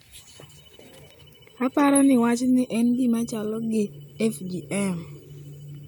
"Aparo ni wachni en gimachal (gi FGM).""